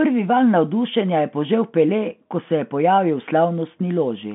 Prvi val navdušenja je požel Pele, ko se je pojavil v slavnostni loži.